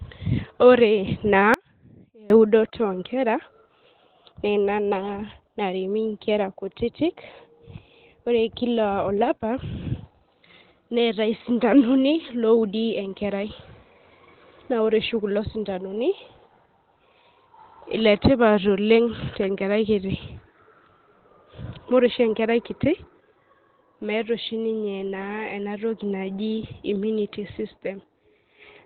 Ore na eudoto onkera ina na naremi nkera kutitik ore kila olapa neeatae sintanoni oudi enkerai na ore oshi kulo sindanoni letipat oleng tenkerai kiti ore oshi enkerai kiti meeta oshi ninye enatoki naji immunity system